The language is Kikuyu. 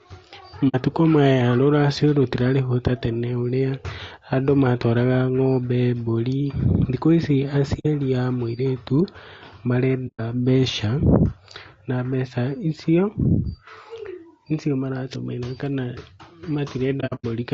Matukũ maya rũracio rũtirarĩhwo ta tene ũrĩa andũ matwara ng'ombe, mbũri, thikũ ici aciari a mũirĩtu marenda mbeca. Na mbeca icio nĩcio maratũmĩrwo kana matirenda mbũri